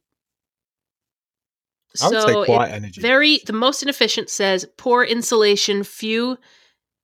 I would so say quiet energy. Very the most inefficient says poor insulation, few